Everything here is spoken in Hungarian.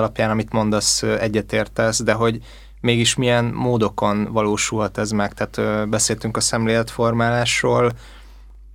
alapján, amit mondasz, egyetértesz, de hogy mégis milyen módokon valósulhat ez meg. Tehát beszéltünk a szemléletformálásról,